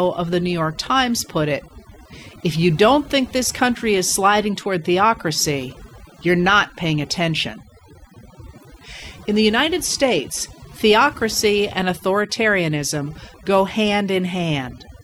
of the New York Times put it, if you don't think this country is sliding toward theocracy, you're not paying attention. In the United States, theocracy and authoritarianism go hand in hand.